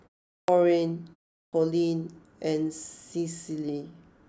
Florene Collie and Cicely